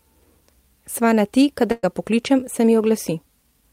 Sva na ti, kadar ga pokličem, se mi oglasi.